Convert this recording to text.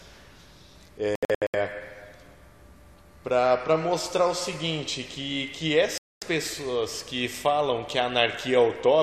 é, para mostrar o seguinte, que, que essas pessoas que falam que a anarquia é utópica,